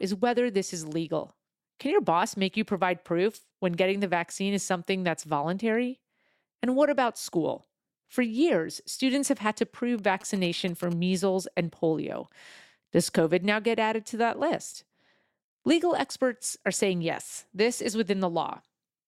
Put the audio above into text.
is whether this is legal. Can your boss make you provide proof when getting the vaccine is something that's voluntary? And what about school? For years, students have had to prove vaccination for measles and polio. Does COVID now get added to that list? Legal experts are saying yes, this is within the law.